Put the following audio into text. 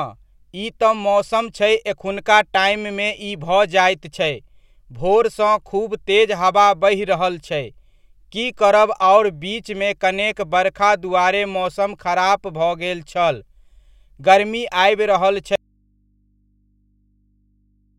ई तऽ मौसम छै एखुनका टाइम मे ई भऽ जाइत छै, भोरसँ खुब तेज हवा बहि रहल छै, की करब आओर बीचमे कनेक बरखा दुआरे मौसम खराप भऽ गेल छल, गरमी आबि रहल छै